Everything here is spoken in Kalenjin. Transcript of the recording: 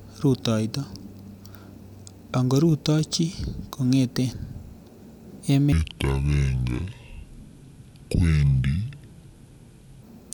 rutoito angorutoi chi kong'eten emet agenge kwendi